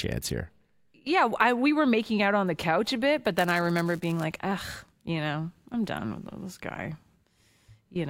chance here yeah, I, we were making out on the couch a bit, but then I remember being like, ugh, you know, I'm done with this guy. You